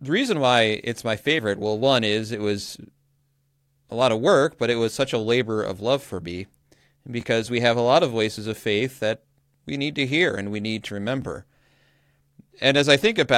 the reason why it's my favorite, well, one is it was a lot of work, but it was such a labor of love for me because we have a lot of voices of faith that we need to hear and we need to remember. And as I think